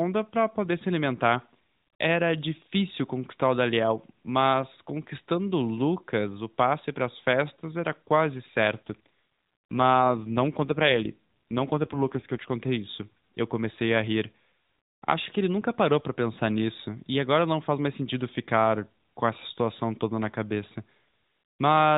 onda para poder se alimentar. Era difícil conquistar o Daliel, mas conquistando o Lucas, o passe para as festas era quase certo. Mas não conta para ele, não conta pro Lucas que eu te contei isso. Eu comecei a rir. Acho que ele nunca parou para pensar nisso, e agora não faz mais sentido ficar com essa situação toda na cabeça. Mas,